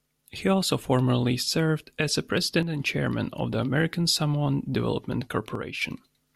He also formerly served as president and chairman of the American Samoan Development Corporation.